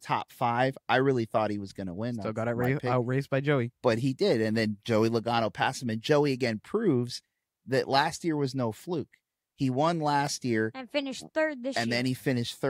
top five. I really thought he was going to win. Still got has got raced outraced by Joey, but he did, and then Joey Logano passed him, and Joey again proves that last year was no fluke. He won last year and finished third this and year, and then he finished